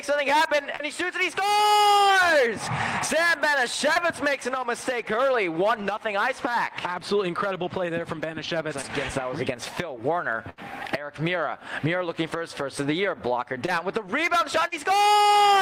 something happen? And he shoots and he scores! Sam Banashevitz makes no mistake early. 1 nothing Ice Pack. Absolutely incredible play there from Banashevitz. I guess that was against Phil Warner. Eric Mira. Mira looking for his first of the year. Blocker down with the rebound shot. He scores!